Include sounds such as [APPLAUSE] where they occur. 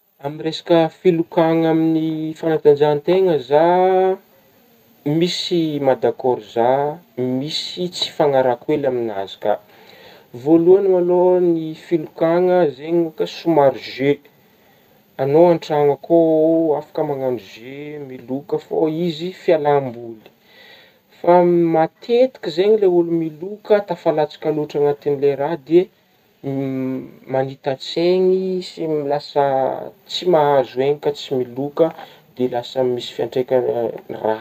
Amin'gny resaka filokana amin'gny fanatanjahategna zah misy maha dakôro zah misy tsy hifagnarahako hely amin'azy ka, voalohagny ma lô ny filokagna zegny mo ka somary jeu, agnao an-tragno akao afaka managno jeu miloka fô fa izy fialaham-boly fa matetika zegny le ôlo miloka tafalatsaka lôtra anatigny le raha de [HESITATION] manita-tsaigny sy [HESITATION] lasa tsy mahazo aigny ka tsy miloka de lasa misy fiatraikagny